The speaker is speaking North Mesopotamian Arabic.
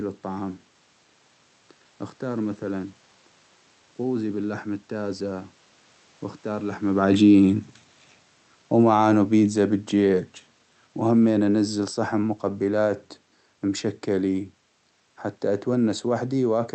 للطعام ،، اختار مثلا قوزي باللحم التازه واختار لحم بعجين ومعانو بيتزا بالجيج ، وهمين انزل صحن مقبلات مشكلي ،حتى اتونس وحدي واكل